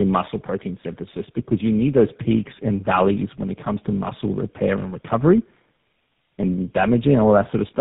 muscle protein synthesis because you need those peaks and valleys when it comes to muscle repair and recovery and damaging and all that sort of